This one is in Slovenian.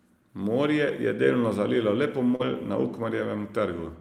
Morje je delno zalilo le pomol na Ukmarjevem trgu.